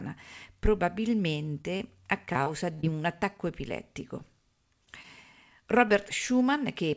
probabilmente a causa di un attacco epilettico. Robert Schumann, che